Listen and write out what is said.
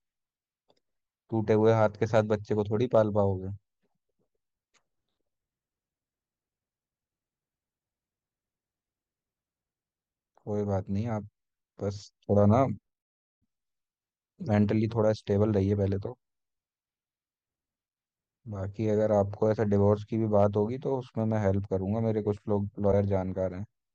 टूटे हुए हाथ के साथ बच्चे को थोड़ी पाल पाओगे कोई बात नहीं आप बस थोड़ा ना मेंटली थोड़ा स्टेबल रहिए पहले तो बाकी अगर आपको ऐसा डिवोर्स की भी बात होगी तो उसमें मैं हेल्प करूंगा मेरे कुछ लोग लॉयर जानकार हैं